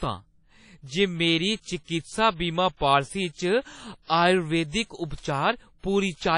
आं जे मेरी चकित्सा बीमा पालसी च आयुर्वेदिक उपचार पूरी